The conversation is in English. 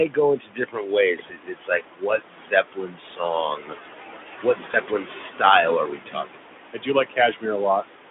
go into different ways. It's like, what Zeppelin song? What Zeppelin style are we hmm. talking? Mm. I do like Kashmir a lot